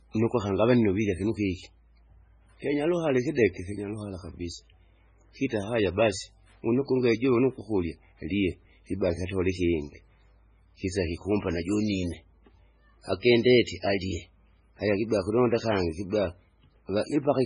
nokwa kangi avanino virya kinu kiki. Kyanyaruhara ikideke kinyaruhala kabisa, kita haya basi, unukungie june ukukurya lie, ibea kyatole ikingi, kisa kikumbona junine, akandetie alie, alia kibea kulonda akangi kiba, iga ipaka